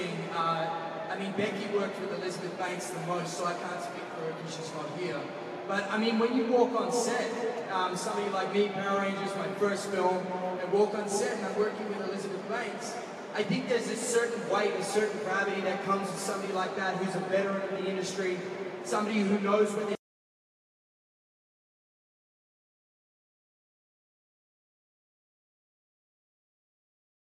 Uh, I mean, Becky worked with Elizabeth Banks the most, so I can't speak for her because she's not here. But I mean, when you walk on set, um, like me, Power Rangers, my first film, and walk on set and I'm working with Elizabeth Banks, I think there's a certain weight, a certain gravity that comes with somebody like that who's a veteran in the industry, somebody who knows what they